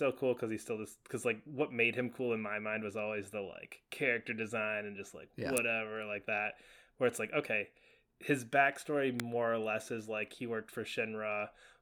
still cool because he's still just because like what made him cool in my mind was always the like character design and just like yeah. whatever like that where it's like okay his backstory more or less is like he worked for Shinra